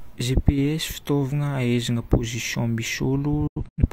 GPS fitaovagna ahaizana position misy olo na